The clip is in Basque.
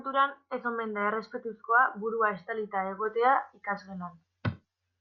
kulturan ez omen da errespetuzkoa burua estalita egotea ikasgelan.